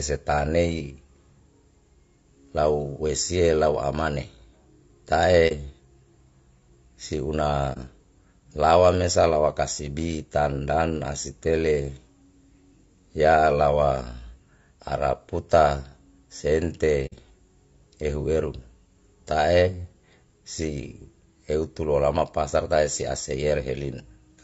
hese tanei lau wesie lau amane tae si una lawa mesa lawa kasibi tandan si tele ya lawa araputa sente ehu eru ta'e si eutolalama pasar tae si aseye rehelime